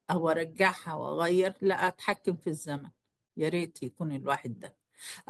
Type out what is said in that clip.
أو أرجعها وأغير لا أتحكم في الزمن يا ريت يكون الواحد ده